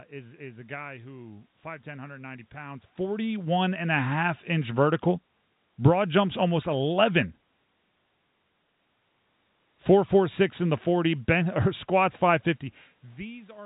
is is a guy who 5'10", 190 pounds, 41 and a half inch vertical, broad jumps almost 11. 446 in the 40, bench or squats 550. These are